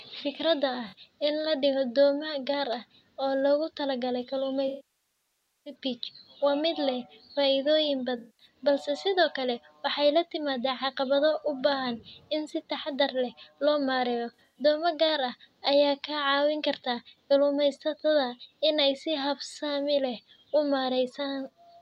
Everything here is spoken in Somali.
Fikradda ah in la dhigo doomo gaar ah oo loogu talagalay kalluumaysiga Perch waa mid leh faa’iidooyin badan, balse sidoo kale waxay la timaadaa caqabado u baahan in si taxadar leh loo maareeyo. Doomo gaar ah ayaa ka caawin karta kalluumaysatada in ay si habsami leh u maareeyaan